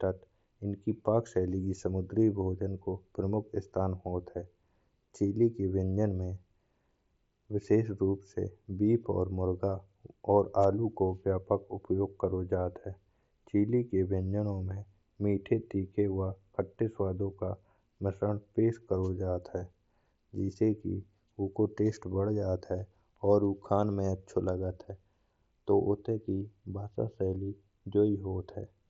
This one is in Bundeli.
तट इनकी पाक शैली की समुद्री भोजन को प्रमुख स्थान होत है। चिली के व्यंजन में विशेष रूप से वीप और आलू को व्यापक उपयोग करो जात है। चिली के व्यंजनों में मीठे तीखे वा खट्टे स्वादों का मिश्रण पेश करो जात है। जिसे की ऊको टेस्ट बढ़ जात है और वो खान में अच्छा लगत है। तो वादों तो उते की भाषा शैली जोई होत है।